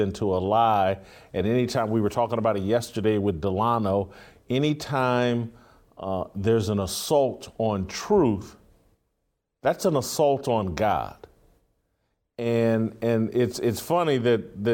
into a lie. And anytime we were talking about it yesterday with Delano, anytime uh, there's an assault on truth, that's an assault on God. And and it's it's funny that